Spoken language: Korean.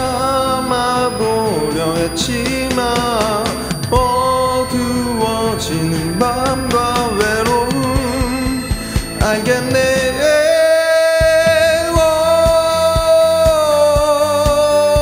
참아보려 했지만 어두워지는 밤과 외로움 알겠네